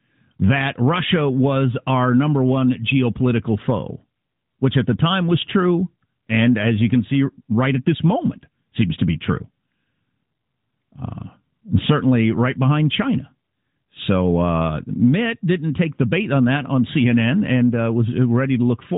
that Russia was our number one geopolitical foe which at the time was true, and as you can see right at this moment, seems to be true. Uh, certainly right behind China. So uh, Mitt didn't take the bait on that on CNN and uh, was ready to look